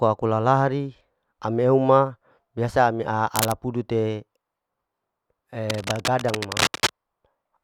au kulalahari ameu ma biasa ami aa ala pude te bagadang ma